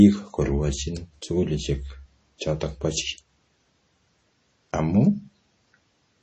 korwochin sukulishek chotok po chii. Amuu